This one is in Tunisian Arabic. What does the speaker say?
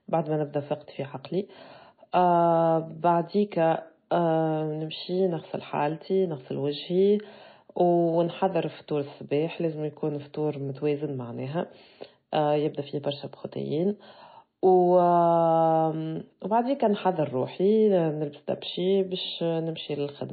بعد ما نبدأ فقط في حقلي بعد ذيكا نمشي نغسل حالتي نغسل وجهي ونحذر فطور الصباح لازم يكون فطور متوازن معناها يبدأ فيه برشا بخطيين وبعد ذيكا نحذر روحي نلبس دبشي بيش نمشي للخدمة.